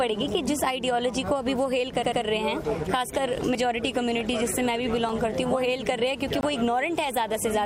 पड़ेगी कि जिस आइडियोलॉजी को अभी वो हेल कर रहे हैं खासकर मेजोरिटी कम्युनिटी जिससे मैं भी बिलोंग करती हूँ वो हेल कर रहे हैं क्योंकि वो इग्नोरेंट है ज़्यादा से ज़्यादा